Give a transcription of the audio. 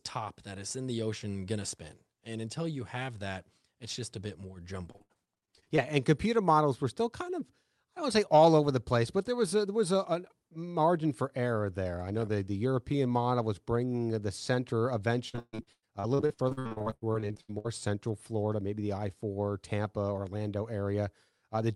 top that is in the ocean going to spin? And until you have that, it's just a bit more jumbled. Yeah, and computer models were still kind of I don't say all over the place, but there was a, there was a, a margin for error there. I know the the European model was bringing the center eventually a little bit further northward in through more central Florida, maybe the I four, Tampa, Orlando area. Uh, the